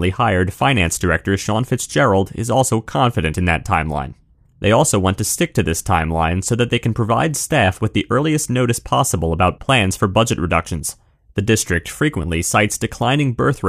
hired finance director Sean Fitzgerald is also confident in that timeline. They also want to stick to this timeline so that they can provide staff with the earliest notice possible about plans for budget reductions, the district frequently cites declining birth